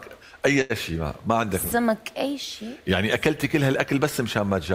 اي شيء ما, ما عندك سمك اي شيء يعني اكلتي كل هالاكل بس مشان ما